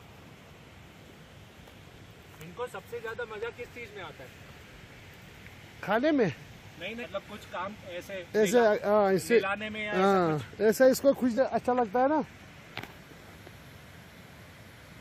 इनको सबसे ज्यादा मजा किस चीज में आता है खाने में नहीं नहीं मतलब कुछ काम ऐसे ऐसे आ, इसे में आ, हाँ, कुछ। ऐसा इसको खुजली अच्छा लगता है ना